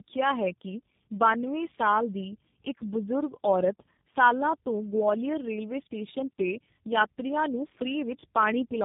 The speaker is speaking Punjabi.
ਲਿਖਿਆ ਹੈ ਕਿ, ਬਾਨਵੇਂ ਸਾਲ ਦੀ ਇਕ ਬਜ਼ੁਰਗ ਔਰਤ ਸਾਲਾਂ ਤੋਂ ਗਵਾਲੀਅਰ ਰੇਲਵੇ ਸਟੇਸ਼ਨ ਤੇ ਯਾਤਰੀਆਂ ਨੂੰ ਫ੍ਰੀ ਵਿੱਚ ਪਾਣੀ